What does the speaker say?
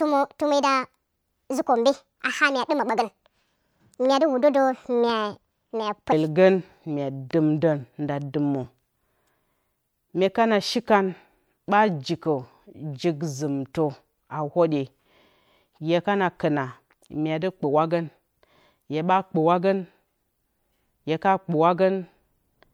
tume tume da ji kǝmbe a ha mye ɗimǝ ɓǝgǝn myedɨ wudǝ dǝ mye pwelgǝn mye dɨmdǝn nda dɨmǝ mye kana shikan ɓa jikǝ jik zɨmtǝ a whodyehye kan a kǝna myedɨ kpǝwagǝn ɓa kpǝwagǝn hye ka kpǝwagǝn